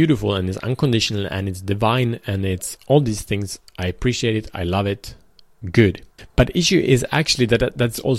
beautiful and it's unconditional and it's divine and it's all these things i appreciate it i love it good but issue is actually that that's also